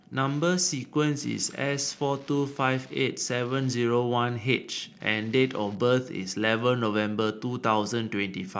number sequence is S four two five eight seven zero one H and date of birth is eleven November two thousand twenty